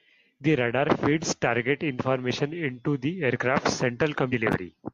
The radar feeds target information into the aircraft's central computer delivery.